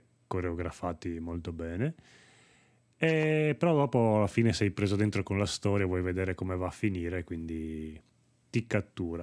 coreografati molto bene e eh, però dopo alla fine sei preso dentro con la storia, vuoi vedere come va a finire, quindi ti cattura.